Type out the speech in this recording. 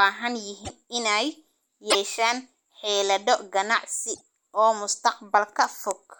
baahan yihiin inay yeeshaan xeelado ganacsi oo mustaqbalka fog ah.